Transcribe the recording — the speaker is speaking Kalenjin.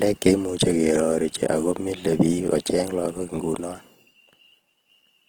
chemuch kerorechi ago mile biich ochei laggokab nguno